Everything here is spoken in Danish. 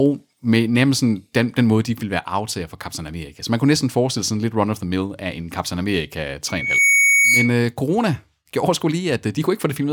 og med nærmest sådan den, den måde, de ville være aftager for Captain America. Så man kunne næsten forestille sig sådan lidt run of the mill af en Captain America 3,5. Men øh, corona gjorde sgu lige, at øh, de kunne ikke få det filmet